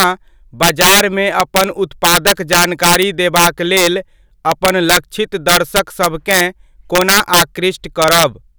बजारमे अपन उत्पादक जानकारी देबाक लेल अपन लक्षित दर्शकसभकेँ कोना आकृष्ट करब।